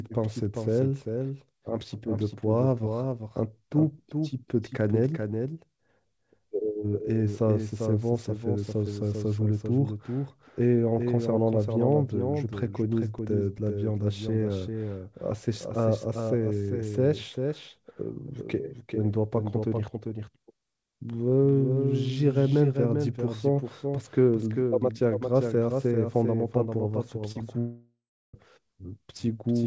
une petite pincée de sel, un petit peu de poivre, un tout petit peu de cannelle. euh, et ça, c'est c'est bon, ça fait, ça, ça- ça joue le tour. Et en concernant la viande, je préconise de, de la viande hachée euh, assez, a- assez sèche, euh, qui ne doit pas contenir. Euh, j'irais même vers 10% parce que la matière grasse est assez fondamentale pour avoir ce petit goût. petit goût